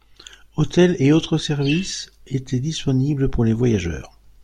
Hôtels et autres services étaient disponibles pour les voyageurs.